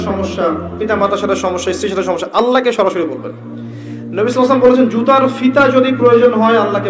সমস্যা পিতা মাতার সাথে সমস্যা স্ত্রীর সাথে সমস্যা আল্লাহকে সরাসরি বলবেন নবী সালাম বলেছেন জুতার ফিতা যদি প্রয়োজন হয় আল্লাহকে